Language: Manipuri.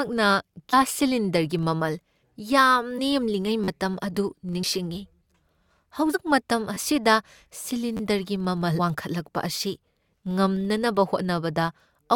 ꯑꯩꯍꯥꯛꯅ ꯒ꯭ꯌꯥꯁ ꯁꯤꯂꯤꯟꯗꯔꯒꯤ ꯃꯃꯜ ꯌꯥꯝꯅ ꯅꯦꯝꯂꯤꯉꯩ ꯃꯇꯝ ꯑꯗꯨ ꯅꯤꯡꯁꯤꯡꯢ ꯫ ꯍꯧꯖꯤꯛ ꯃꯇꯝ ꯑꯁꯤꯗ ꯁꯤꯂꯤꯟꯗꯔꯒꯤ ꯃꯃꯜ ꯋꯥꯡꯈꯠꯂꯛꯄ ꯑꯁꯤ ꯉꯝꯅꯅꯕ ꯍꯣꯠꯅꯕꯗ